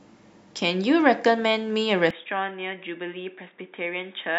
can you recommend me a restaurant near Jubilee Presbyterian